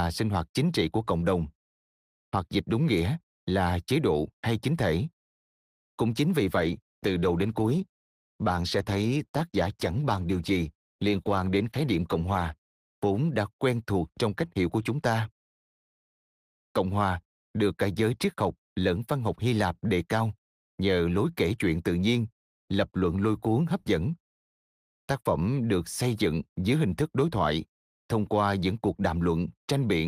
sinh hoạt chính trị của cộng đồng, hoặc dịch đúng nghĩa là chế độ hay chính thể. Cũng chính vì vậy, từ đầu đến cuối, bạn sẽ thấy tác giả chẳng bàn điều gì liên quan đến khái niệm Cộng hòa, vốn đã quen thuộc trong cách hiểu của chúng ta. Cộng hòa được cả giới triết học lẫn văn học Hy Lạp đề cao nhờ lối kể chuyện tự nhiên, lập luận lôi cuốn hấp dẫn Tác phẩm được xây dựng dưới hình thức đối thoại, thông qua những cuộc đàm luận, tranh biện